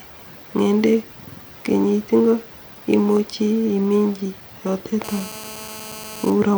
ng'endek, kenyit ingo imuchi iinchi rurutik kou